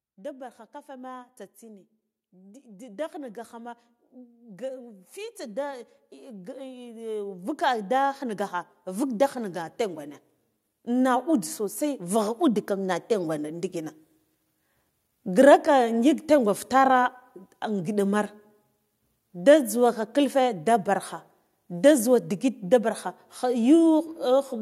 da bar kha kafeme tatsine da de ghingahama nga fitsa da vuka da khinga ha vuk da ghinga tengwena na ude sosai uhegha uɗe na tengwena ndiki na graka ngik tengwe fitara in giɗa mar da zhuwa ka karfe da bargha da zhuwa ndigit da bargha kha yuw khu